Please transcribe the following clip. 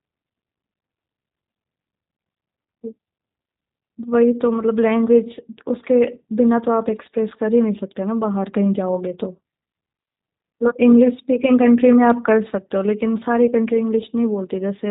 वही तो मतलब लैंग्वेज उसके बिना तो आप एक्सप्रेस कर ही नहीं सकते ना बाहर कहीं जाओगे तो मतलब इंग्लिश स्पीकिंग कंट्री में आप कर सकते हो लेकिन सारी कंट्री इंग्लिश नहीं बोलती जैसे